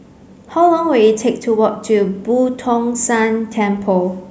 how long will it take to walk to Boo Tong San Temple